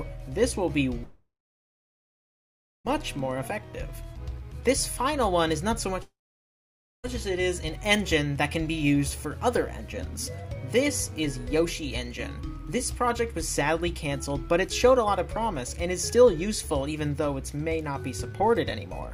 this will be way much more effective. This final one is not so much much as it is an engine that can be used for other engines. This is Yoshi Engine. This project was sadly cancelled, but it showed a lot of promise and is still useful even though it may not be supported anymore.